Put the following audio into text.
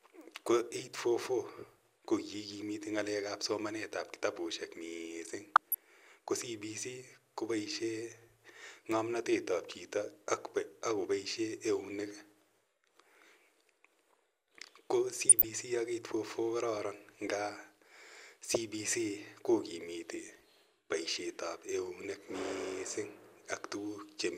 Ko 8.4.4 ko kiikimiti somanet ap kitapushek missing' ko CBC ko paishe ng'amnatet ap chito ak kopaishe eunek. Ko CBC ak 8.4.4 ko kararan nga CBC ko kimiti poishet ap eunek missing' ak tuguk che